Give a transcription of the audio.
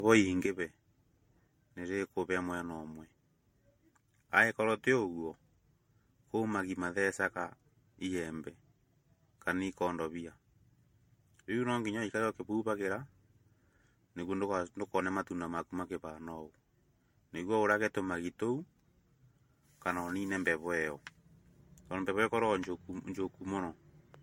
ĩingĩbe nĩ rĩkũbĩa mwena ũmwe. Angĩkorwo ti ũgwo kwĩ magi mathecaga iyembe kana ikondobia rĩu no nginya wũikare ũkĩbubagira nĩ guo ndukone matunda maku makĩbana ũũ nĩguo ũrage tũmagi tũu kana unine mbegũ ĩyo. Tondũ mbegũ ĩkoragwo njũku mũno